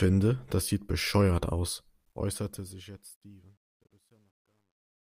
finde, das sieht bescheuert aus", äußerte sich jetzt Steven, der bisher noch gar nichts